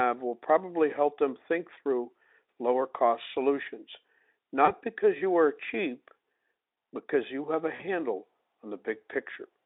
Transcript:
have will probably help them think through lower cost solutions, not because you are cheap, because you have a handle on the big picture